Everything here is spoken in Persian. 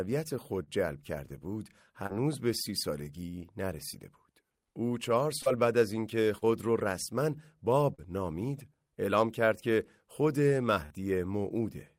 معنویت خود جلب کرده بود هنوز به سی سالگی نرسیده بود. او چهار سال بعد از اینکه خود رو رسما باب نامید اعلام کرد که خود مهدی موعوده.